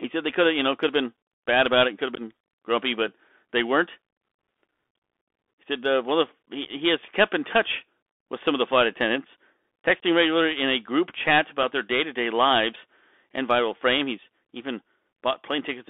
He said they could have, you know, could have been bad about it, could have been grumpy, but they weren't. He said uh, one of the, he, he has kept in touch with some of the flight attendants, texting regularly in a group chat about their day-to-day lives and viral frame. He's even bought plane tickets to